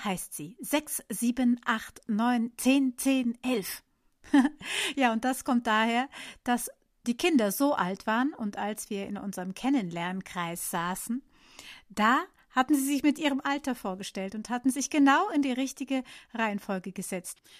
heißt sie 6, 7, 8, 9, 10, 10, 11. ja, und das kommt daher, dass die Kinder so alt waren und als wir in unserem Kennenlernkreis saßen, da hatten sie sich mit ihrem Alter vorgestellt und hatten sich genau in die richtige Reihenfolge gesetzt.